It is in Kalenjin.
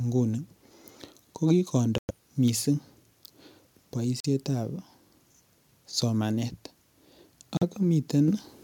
inguni kokikondoo missing boisietab somanet miten